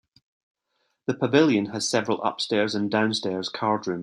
The Pavilion had several upstairs and downstairs card